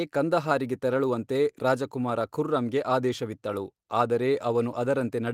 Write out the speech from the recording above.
ಕಂದಹಾರಿಗೆ ತೆರಳುವಂತೆ ರಾಜಕುಮಾರ ಖುರ್ರಂಗೆ ಆದೇಶವಿತ್ತಳು, ಆದರೆ ಅವನು ಅದರಂತೆ